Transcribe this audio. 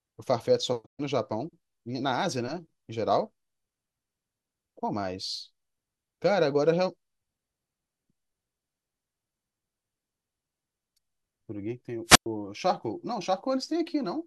O Farfetch só tem no Japão, e na Ásia, né? Em geral. Qual mais? Cara, agora real... por que que tem o Charco? Não, Charco eles têm aqui, não?